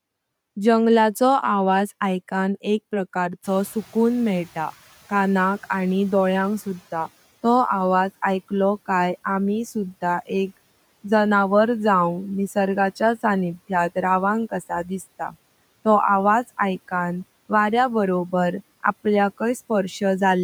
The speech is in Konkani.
जंगलाचो आवाज आइकान एक प्रकार चो सुकून मिता कानग आनी डोळ्यांग सुधा। तो आवाज आइकलो काय आमय सुधा एक जनावरां जाऊन निसर्गाच्या सान्निध्यात रवांग कसा दिसता। तो आवाज आइकान वार्या बरोबर आपल्याकय स्पर्श झाल्या